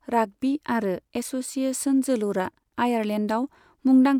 rugby आरो association जोलुरा आयारलेन्डाव मुंदांखा